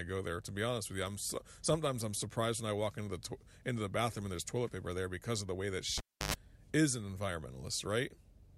I go there. To be honest with you, I'm sometimes I'm surprised when I walk into the to, into the bathroom and there's toilet paper there because of the way that she is an environmentalist, right?